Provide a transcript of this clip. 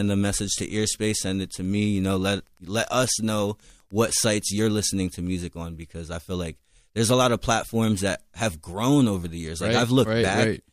a message to Earspace, send it to me. You know, let let us know what sites you're listening to music on because I feel like there's a lot of platforms that have grown over the years. Like right, I've looked right, back right.